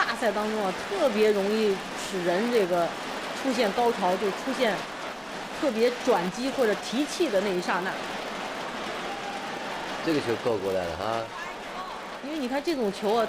大赛当中啊，特别容易使人这个出现高潮，就出现特别转机或者提气的那一刹那。这个球够过来了哈，因为你看这种球啊，